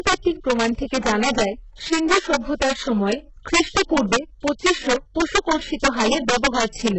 প্রত্নতাত্ত্বিক প্রমাণ থেকে জানা যায় সিন্ধু সভ্যতার সময়ে খৃষ্টপূর্বে পঁচিশশো পশু কর্ষিত হালের ব্যবহার ছিল।